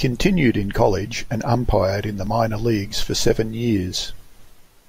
continued in college and umpired in the minor leagues for seven years.